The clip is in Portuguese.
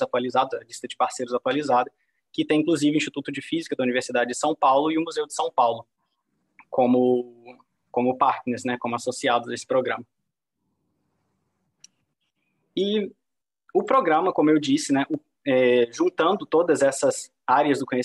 atualizado, a lista de parceiros atualizada, que tem inclusive o Instituto de Física da Universidade de São Paulo e o Museu de São Paulo como, como partners, né, como associados a esse programa. E o programa, como eu disse, né, é, juntando todas essas áreas do